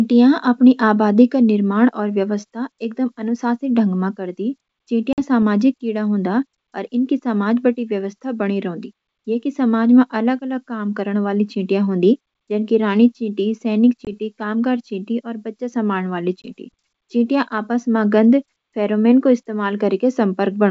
चींटियाँ अपनी आबादी का निर्माण और व्यवस्था एकदम अनुशासित ढंग मा करदी। चींटियाँ सामाजिक कीड़े हुदा, अर इनकी समाज बटी व्यवस्था बणी रौंदी। येंकि समाज मा अलग-अलग काम करण वाली चींटियाँ होंदी, जन कि रानी चींटी, सैनिक चींटी, कामगार चींटी अर बच्चा सम्भालण वाली चींटी। चींटियाँ आपस मा गंध (फेरोमोन) का इस्तेमाल करके संपर्क